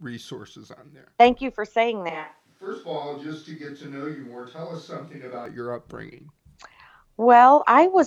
resources on there. Thank you for saying that. First of all, just to get to know you more, tell us something about your upbringing. Well, I was